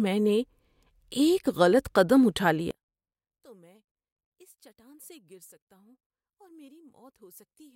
میں نے ایک غلط قدم اٹھا لیا تو میں اِس چٹان سے گر سکتا ہوں اور میری موت ہو سکتی